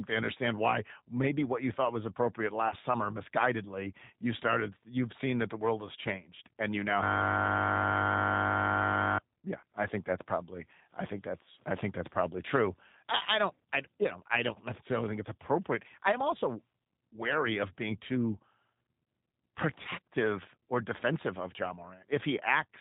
they understand why maybe what you thought was appropriate last summer, misguidedly, you started. You've seen that the world has changed, and you now yeah. I think that's probably. I think that's. I think that's probably true. I, I don't. I you know. I don't necessarily think it's appropriate. I am also wary of being too protective or defensive of Ja Morant. If he acts